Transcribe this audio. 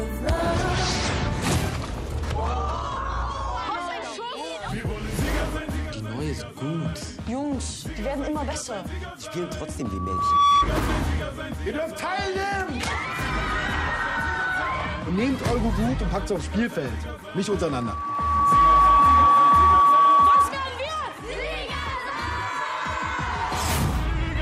ist gut. Jungs, die werden immer besser. Sie spielen trotzdem wie Mädchen. Ihr dürft teilnehmen! Und nehmt eure Wut und packt sie aufs Spielfeld, nicht untereinander. Was werden wir?